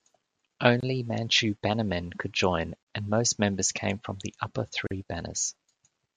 Only Manchu bannermen could join, and most members came from the upper three banners.